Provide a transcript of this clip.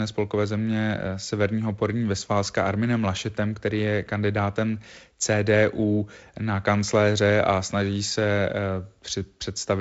spolkové země eh, Severního porní Vesfálska Arminem Lašetem, který je kandidátem CDU na kancléře a snaží se eh, představit